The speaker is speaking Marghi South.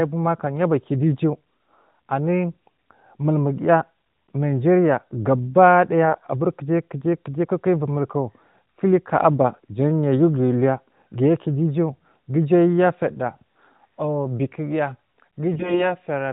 abuwo makana ya abaki dowu uju anu mulmugiya nigeria ga badaya aburi kujai kujai kuku uvirimulkufili ka aba jan yayu kaya uluya gay a akidu uju ga uju a yafirda uu bikogi ya ga uju ayafir